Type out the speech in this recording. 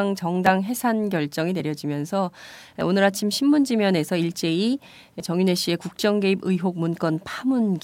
정당 해산 결정이 내려지면서 오늘 아침 신문지면에서 일제히 정윤혜 씨의 국정개입 의혹 문건 파문